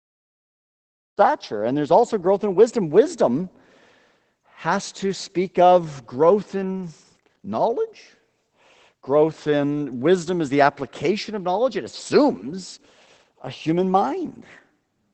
in wis- or stature, and there's also growth in wisdom. Wisdom has to speak of growth in knowledge. Growth in wisdom is the application of knowledge. It assumes a human mind